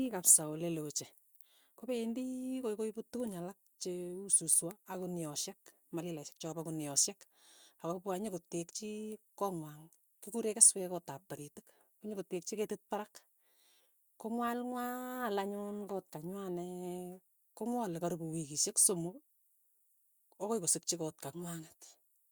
kapsa ole loo ochei, kopendii koi koipu tukun alak che uu suswo, ak kunioshek, malila chopo kunioshek, akopwa nyokotekchi koo ng'wai, kikure keswet koot ap taritik, nyokotekchi ketiit parak, kong'wal ng'wal anyun koot kanywaneet kong'wale karipu wikishek somok, akoi kosikchi koot kang'wanget,